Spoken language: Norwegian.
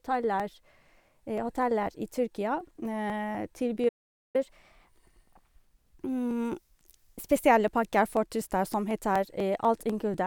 hoteller hoteller i Tyrkia tilbyr spesielle pakker for turister som heter alt inkludert.